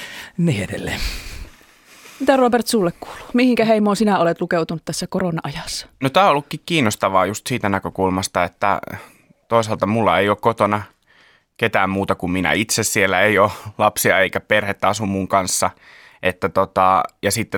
niin edelleen. Mitä Robert sulle kuuluu? Mihinkä heimoon sinä olet lukeutunut tässä korona-ajassa? No tämä on ollutkin kiinnostavaa just siitä näkökulmasta, että toisaalta mulla ei ole kotona ketään muuta kuin minä itse. Siellä ei ole lapsia eikä perhettä asu mun kanssa. Että tota, ja sitten